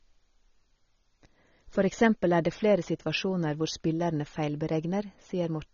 For eksempel er det flere situasjoner hvor spillerne feilberegner , sier Morten